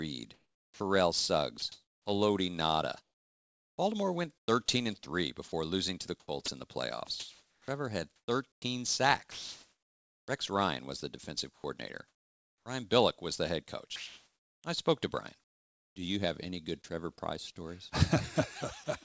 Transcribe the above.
Reed, Terrell Suggs, Haloti Ngata. Baltimore went 13 and 3 before losing to the Colts in the playoffs. Trevor had 13 sacks. Rex Ryan was the defensive coordinator. Brian Billick was the head coach. I spoke to Brian. Do you have any good Trevor Price stories?